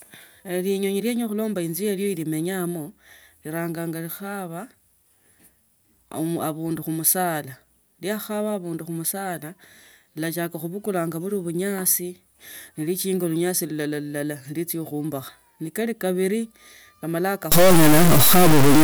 linyonyi lienya khulemba enzu yiyo la lumenyama liranganga likheba abundu khumusala likhakhaba abundu khumusala lirachaka khubukula buli bunyasi nelichinga lunyasi lulala lichia khuombokcha, nikali kabili kama kakhonyana kukhaba.